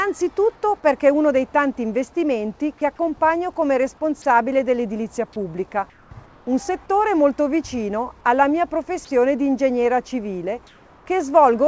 Innanzitutto perché è uno dei tanti investimenti che accompagno come responsabile dell'edilizia pubblica un settore molto vicino alla mia professione di ingegnera civile che svolgo